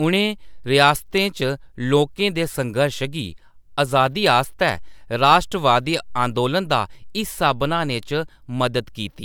उʼनें रियासतें च लोकें दे संघर्श गी अजादी आस्तै राश्ट्रवादी आंदोलन दा हिस्सा बनाने च मदद कीती।